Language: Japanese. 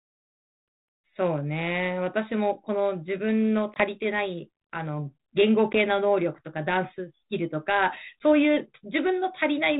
そうね。私もこの自分のりてない、あの、言語系の能力とかダンススキルとか、そういう自分の足りない